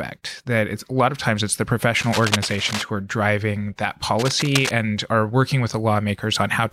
effect, that it's a lot of times it's the professional organizations who are driving that policy and are working with the lawmakers on how